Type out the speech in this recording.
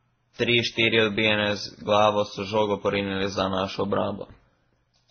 Tri, štiri odbijanja z glavo so žogo porinile za našo obrambo.